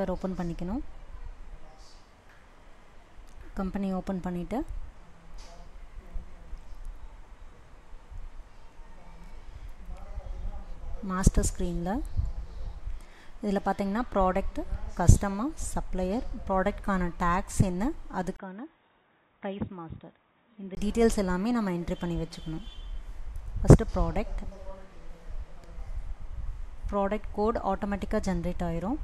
open பண்ணிக்கணும் company open பண்ணிவிட்டு master ஸ்க்ரீனில் இதில் பார்த்திங்கன்னா ப்ராடக்ட் கஸ்டமர் சப்ளையர் ப்ராடக்ட்கான டேக்ஸ் என்ன அதுக்கான ப்ரைஸ் மாஸ்டர் இந்த டீட்டெயில்ஸ் எல்லாமே நம்ம என்ட்ரி பண்ணி வச்சுக்கணும் ஃபஸ்ட்டு ப்ராடக்ட் ப்ராடக்ட் கோட் ஆட்டோமேட்டிக்காக ஜென்ரேட் ஆயிரும்